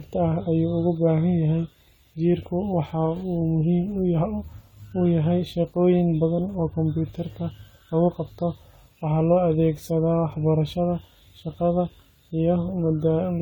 ah ayuu ugu baahan yahay. Jiirku waxa uu muhiim u yahay shaqooyin badan oo kombuyuutarka lagu qabto, waxaana loo adeegsadaa waxbarashada, shaqada, iyo